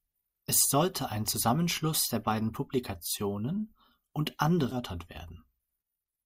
Es sollte ein Zusammenschluss der beiden Publikationen und anderen erörtert werden.